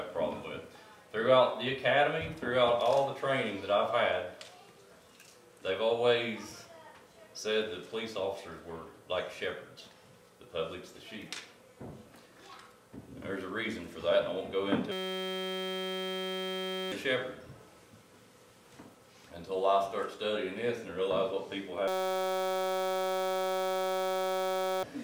have a problem with. Throughout the academy, throughout all the training that I've had, they've always said that police officers were like shepherds. The public's the sheep. There's a reason for that, and I won't go into the shepherd. Until I start studying this and realize what people have